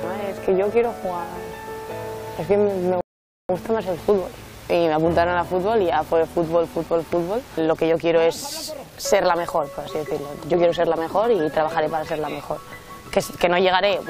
Es que yo quiero jugar. Es que me gusta más el fútbol y me apuntaron a fútbol y ya fue fútbol, fútbol, fútbol. Lo que yo quiero es ser la mejor, por así decirlo. Yo quiero ser la mejor y trabajaré para ser la mejor. Que, que no llegaré,